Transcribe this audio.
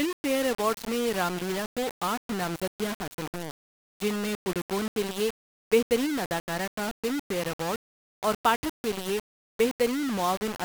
film fair awards میں رام لیلا کو آٹھ نامزدگیاں حاصل ہوئیں، جن میں پڈوکون کے لیے بہترین اداکارہ کا فلم فیئر ایوارڈ اور پاٹھک کے لیے بہترین معاون